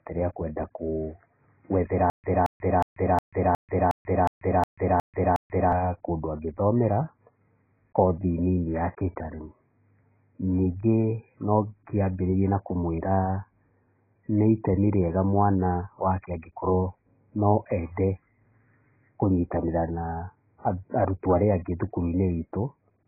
rĩa kwende kũ gwethera kũndũ a ngĩthomera, kothi nini ya catering[csr], ningĩ no gĩambĩrĩrie na kũmwĩra, nĩ itemi rĩega mwana wake angĩkorwo no ende kũnyitanĩra na a arutwo arĩa angĩ thukuru - inĩ witu,